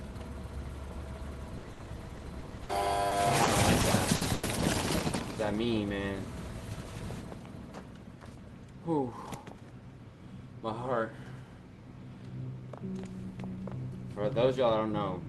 I don't like that. that me, man? Whew. My heart. For those y'all that don't know,